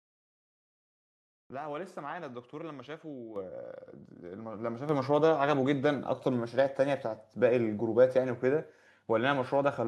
لا هو لسه معانا الدكتور لما شافه آه، الم- لما شاف المشروع ده عجبه جدا اكتر من المشاريع التانية بتاعت باقي الجروبات يعني وكده وقال لنا المشروع ده خلوه